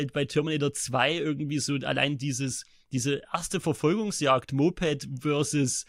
bei Terminator 2 irgendwie so allein dieses, diese erste Verfolgungsjagd, Moped versus,